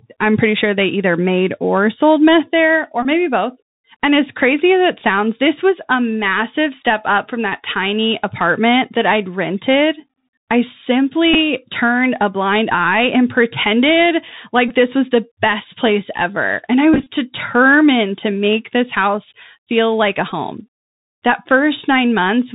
I'm pretty sure they either made or sold meth there, or maybe both. And as crazy as it sounds, this was a massive step up from that tiny apartment that I'd rented. I simply turned a blind eye and pretended like this was the best place ever. And I was determined to make this house feel like a home. That first nine months